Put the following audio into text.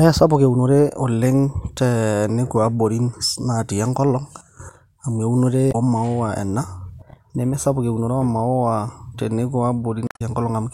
mme sapuk eunore oleng tenekua abori natii enkolong.' amu eunore oo maawa ena, nemesapuk eunore oomaawa te nkop enkolong'.amu